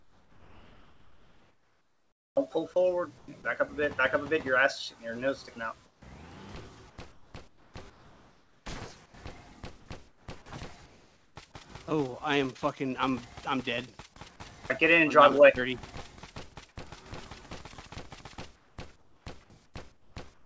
Don't pull forward. Back up a bit. Back up a bit. Your ass, your nose sticking out. Oh, I am fucking. I'm. I'm dead. Right, get in and drive away. Dirty.